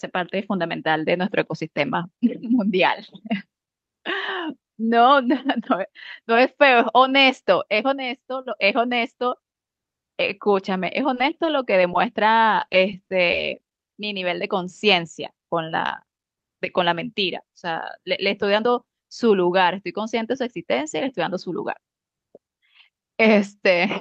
parte fundamental de nuestro ecosistema mundial. No, no, no, es no es feo, es honesto, es honesto, lo- es honesto, escúchame, es honesto lo que demuestra este mi nivel de conciencia con la de- con la mentira. O sea, le, le estoy dando su lugar, estoy consciente de su existencia y le estoy dando su lugar. Este,